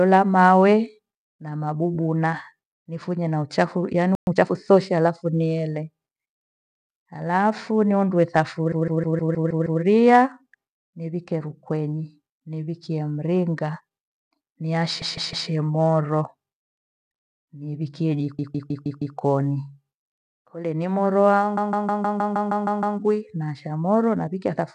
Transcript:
idola mawe na mabubuna nifunye na uchafu yaai uchafu sosha halafu niyene. Halafu niondoe safuria niwike rukwenyi, niwikie mringa niashe moro niwikie jikoni. Kole ni moro wangwi nasha moro navikia